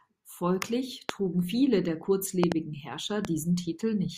Folglich trugen viele der kurzlebigen Herrscher diesen Titel nicht.